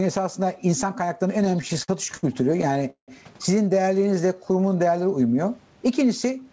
esasında insan kaynaklarının en önemli şey satış kültürü. Yani sizin değerlerinizle kurumun değerleri uymuyor. İkincisi